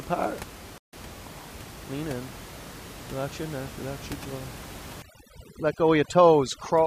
apart? Lean in. Relax your neck. Relax your jaw. Let go of your toes. Crow.